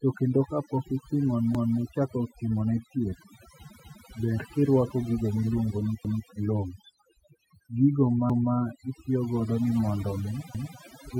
To kendo kapok itimone chako timone thieth, ber ka iruako gigo ma iluongo ni gloves. Gigo ma iiyo godo ni mondo mi